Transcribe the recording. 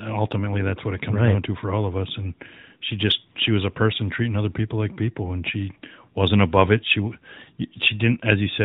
ultimately that's what it comes right. down to for all of us. And she just she was a person treating other people like people, and she wasn't above it. She she didn't, as you said,